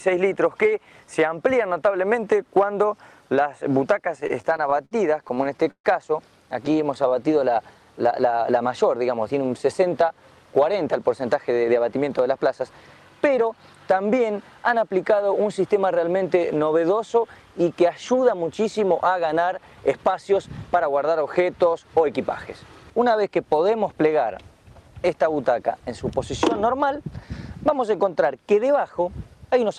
litros que se amplían notablemente cuando las butacas están abatidas, como en este caso. Aquí hemos abatido la, mayor, digamos, tiene un 60-40 el porcentaje de abatimiento de las plazas. Pero también han aplicado un sistema realmente novedoso y que ayuda muchísimo a ganar espacios para guardar objetos o equipajes. Una vez que podemos plegar esta butaca en su posición normal, vamos a encontrar que debajo hay unos